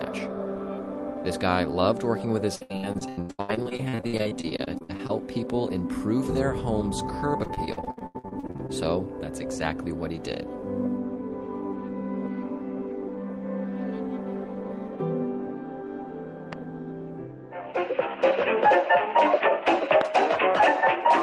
match. This guy loved working with his hands and finally had the idea to help people improve their home's curb appeal. So that's exactly what he did.